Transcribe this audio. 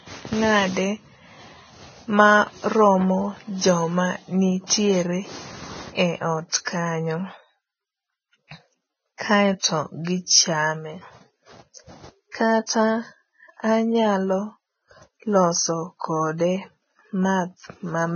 ng'ade maromo joma nitiere e ot kanyo kaeto gichame. Kata anyalo loso kode math